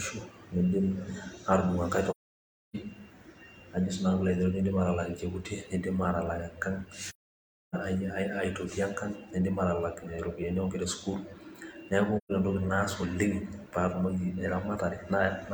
ingishu , nalak ilchekuti, nidim aitoti engang' , nidim atalak ingera esukul, neeku ore entoki naas oleng paatumoki eramatare naa